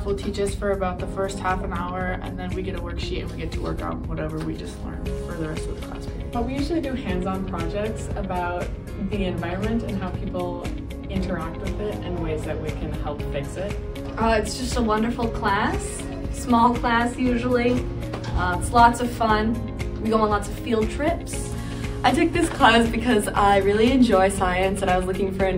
will teach us for about the first half an hour, and then we get a worksheet and we get to work on whatever we just learned for the rest of the class period. But we usually do hands-on projects about the environment and how people interact with it and ways that we can help fix it. Uh, it's just a wonderful class, small class usually. Uh, it's lots of fun. We go on lots of field trips. I took this class because I really enjoy science and I was looking for